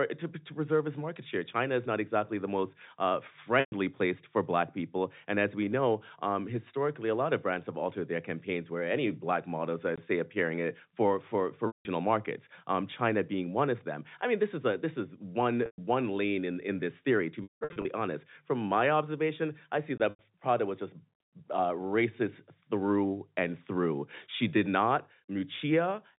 to, to preserve its market share? China is not exactly the most uh, friendly place for black people. And as we know, um, historically, a lot of brands have altered their campaigns where any black models are, uh, say, appearing it for, for, for regional markets, um, China being one of them. I mean, this is, a, this is one, one lane in, in this theory, to be perfectly honest. From my observation, I see that Prada was just uh, racist through and through. She did not, Miuccia